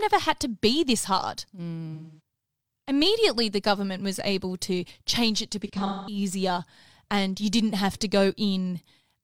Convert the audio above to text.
never had to be this hard. Mm. Immediately, the government was able to change it to become easier and you didn't have to go in